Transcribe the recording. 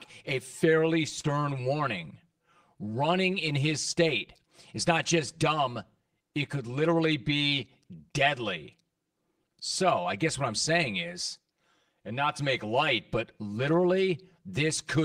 a fairly stern warning. Running in his state is not just dumb, it could literally be deadly. So, I guess what I'm saying is, and not to make light, but literally, this could